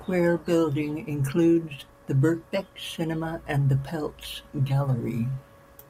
Square building includes the Birkbeck Cinema and the Peltz Gallery.